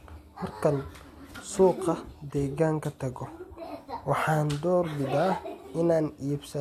Markaan suuqa deegaanka tago, waxaan doorbidaa inaan iibsado